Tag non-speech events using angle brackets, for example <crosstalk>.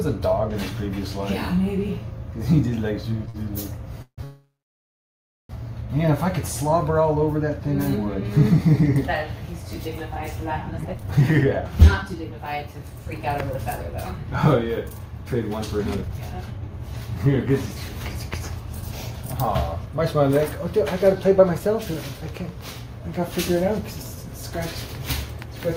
was a dog in his previous life. Yeah, maybe. Because <laughs> he did like shoes. Man, if I could slobber all over that thing, mm -hmm. I would. Mm-hmm. <laughs> too dignified for that in <laughs> yeah. Not too dignified to freak out over the feather, though. Oh, yeah. Trade one for another. Yeah. You're <laughs> good. Aw, Marshmallow, like, oh, dude, I gotta play by myself. I can't, I gotta figure it out because it's, it's scratch, scratch